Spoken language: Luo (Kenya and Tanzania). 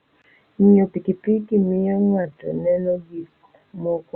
Ng'iyo pikipiki miyo ng'ato neno gik moko